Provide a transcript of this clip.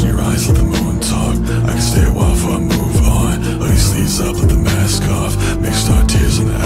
let the moon talk I can stay a while before I move on Hoodie sleeves up, let the mask off Mixed our tears on the